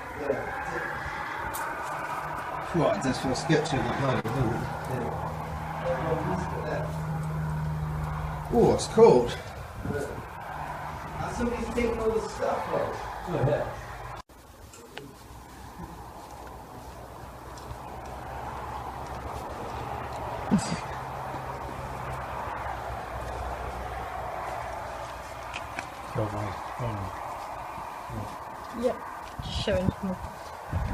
Yeah. What? It does feel sketchy in that mode, doesn't it? Yeah. Oh, it's cold. Yeah. Somebody's taking all the stuff out. Go ahead. Go away. Yep, just showing